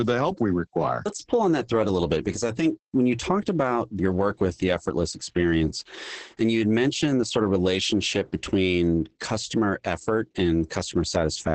the help we require. Let's pull on that thread a little bit because I think when you talked about your work with the effortless experience and you had mentioned the sort of relationship between customer effort and customer satisfaction,